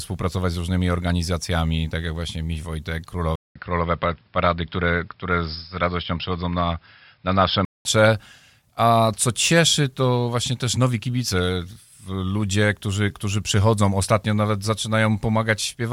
współpracować z różnymi organizacjami, tak jak właśnie Miś Wojtek, Królowe, Królowe Parady, które, które z radością przychodzą na, na nasze mecze. A co cieszy, to właśnie też nowi kibice, ludzie, którzy, którzy przychodzą, ostatnio nawet zaczynają pomagać w śpiewaniu,